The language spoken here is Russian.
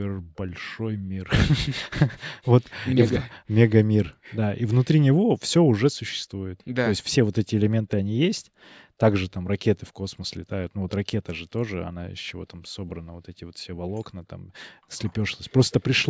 большой мир. вот мега. мир. Да, и внутри него все уже существует. Да. То есть все вот эти элементы, они есть. Также там ракеты в космос летают. Ну вот ракета же тоже, она из чего там собрана, вот эти вот все волокна там слепешлась. Просто пришло